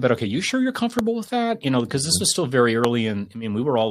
about, okay, you sure you're comfortable with that? You know, because this mm-hmm. was still very early. And I mean, we were all like